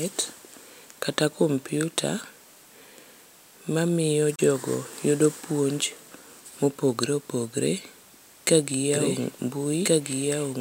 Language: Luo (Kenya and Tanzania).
kata kompiuta, mamiyo jogo yudo puonj mopogre opogre ka giyawo mbui